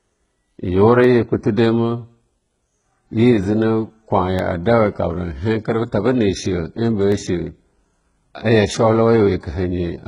In yore ye kuta dame ye a chur taimasau chur halku be je be jaga ne sha'i gega nesha'a eh ba she